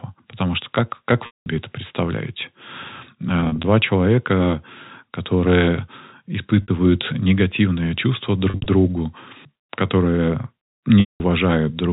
Потому что как, как себе это представляете? Э, два человека, которые испытывают негативные чувства друг к другу, которые не уважают друг